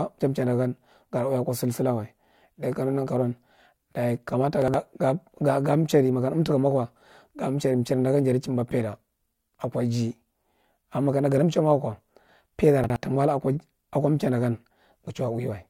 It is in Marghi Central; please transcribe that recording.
chan shan da uwi ko sil sil da gan wa daye kanege nankaru gan daye kamata ga chaidi makana untimako chaidi dagan jafi chimba faida ako ijiy amma makanu ga ta chama wa faidara ta no a laga ako cha dan guchuwa uwi uva.